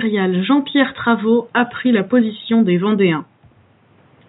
impérial Jean-Pierre Travot apprit la position des Vendéens.